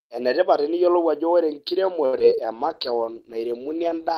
Enetipat teniyiolou ajo ore enkiremore e makewon naairemuni endaa